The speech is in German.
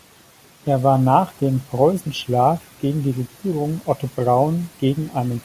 Er war nach dem Preußenschlag gegen die Regierung Otto Braun gegen einen